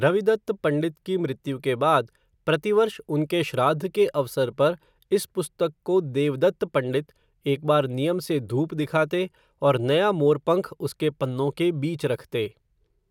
रविदत्त पण्डित की मृत्यु के बाद, प्रतिवर्ष उनके श्राद्ध के अवसर पर, इस पुस्तक को, देवदत्त पण्डित, एक बार नियम से धूप दिखाते, और नया मोरपंख उसके पन्नों के बीच रखते